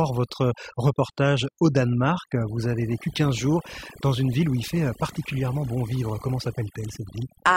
votre reportage au Danemark. Vous avez vécu 15 jours dans une ville où il fait euh, particulièrement bon vivre. Comment s'appelle-t-elle cette ville